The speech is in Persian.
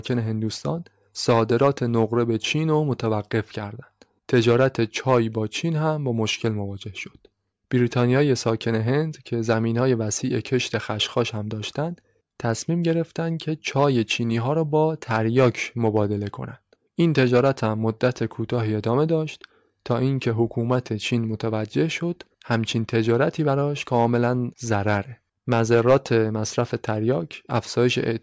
هندوستان صادرات نقره به چین رو متوقف کردند تجارت چای با چین هم با مشکل مواجه شد. بریتانیای ساکن هند که زمین های وسیع کشت خشخاش هم داشتند تصمیم گرفتند که چای چینی ها را با تریاک مبادله کنند. این تجارت هم مدت کوتاهی ادامه داشت تا اینکه حکومت چین متوجه شد همچین تجارتی براش کاملا ضرره. مذرات مصرف تریاک، افزایش اعتیاد